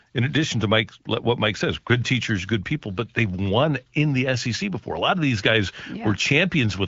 in addition to Mike, what Mike says, good teachers, good people, but they've won in the SEC before. A lot of these guys yeah. were champions with